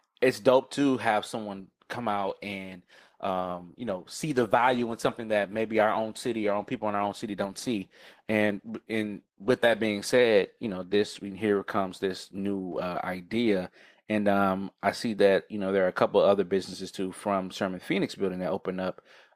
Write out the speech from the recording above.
it's dope to have someone come out and um, you know see the value in something that maybe our own city our own people in our own city don't see and and with that being said you know this here comes this new uh, idea and um, I see that you know there are a couple other businesses too from Sherman Phoenix Building that open up